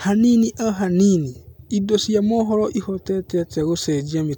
Hanini o hanini: Indo cia mohoro ĩhotete atĩa gucenjia